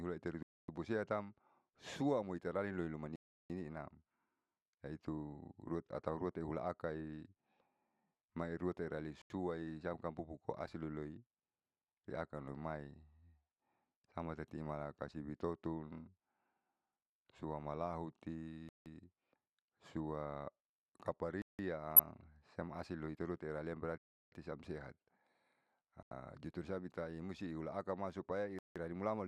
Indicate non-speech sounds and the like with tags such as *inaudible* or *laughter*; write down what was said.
nihula itari tubu sehatam suamoi itarililoilumaninam yaitu rut atau ruate ulakai mairuate relisua siam pupu asilului liakan lomai hama tati imalaka sibitotun suamalauti sua kaparia sam asilui iterua itelarem berarti siam sehat *hesitation* jutur sa bitai ula akanmasupaya irari mulaman